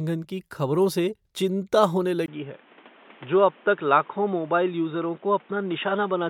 की खबरों से चिंता होने लगी है, जो अब तक लाखों मोबाइल यूज़रों को अपना निशाना बना